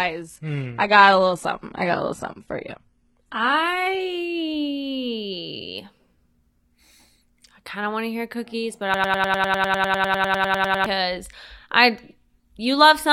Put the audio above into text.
wise. Mm. I got a little something. I got a little something for you. I I kind of want to hear cookies, but i because I you love some,